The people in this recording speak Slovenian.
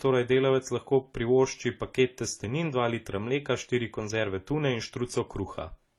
torej delavec lahko privošči paket testenin, dva litra mleka, štiri konzerve tune in štruco kruha.